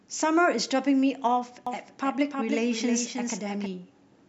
Summer is dropping me off at Public Relations Academy